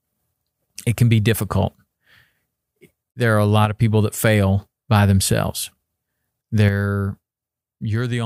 It can be difficult. There are a lot of people that fail by themselves. They're, you're the